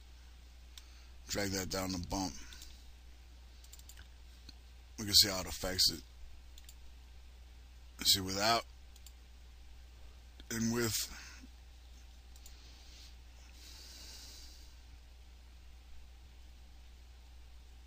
drag that down the bump. We can see how it affects it. See, without and with.